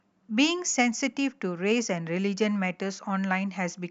being sensitive to race and religion matters online has